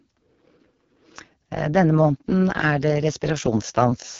Denne måneden er det respirasjonsstans.